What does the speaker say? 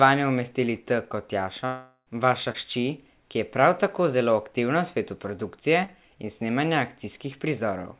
vanjo umestili T kot Tjaša, vaša hči, ki je prav tako zelo aktivna v svetu produkcije in snemanja akcijskih prizorov?